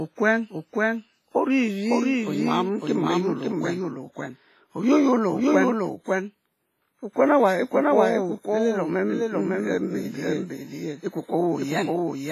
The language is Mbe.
okuen iri ri nyuam ki mom ayour le okuen okuen awa ikuokuo wa le li luom embe oyen